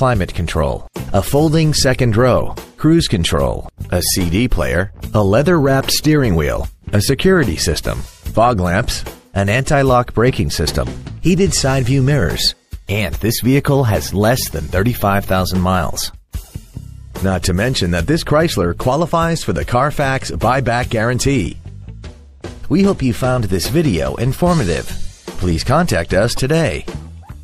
climate control, a folding second row, cruise control, a CD player, a leather-wrapped steering wheel, a security system, fog lamps, an anti-lock braking system, heated side view mirrors, and this vehicle has less than 35,000 miles. Not to mention that this Chrysler qualifies for the Carfax buyback guarantee. We hope you found this video informative. Please contact us today.